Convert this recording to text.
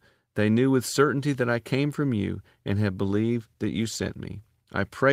They knew with certainty that I came from you and have believed that you sent me. I pray